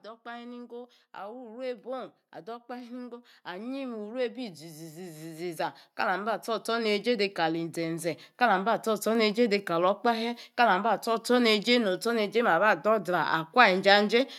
ador okpahe nigo awu urebacun ador okpahe nigo anyim ureba іzіzіzіzа kalam mba atsor otsornajie neijie kali zenze kali mba atsor otsorrajia kalor okpatie, kali mba tsor otsornajie ali otsornajiem aba drawdra alawangijanjie